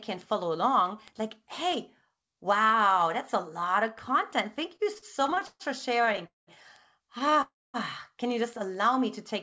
can follow along, like, hey, wow, that's a lot of content. Thank you so much for sharing. Ah, can you just allow me to take a breath? to